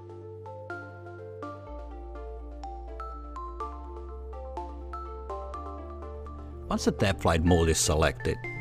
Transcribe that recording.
Once the tap flight mode is selected,